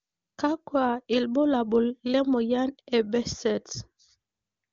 kakwa ibulabul le moyian e Behcets?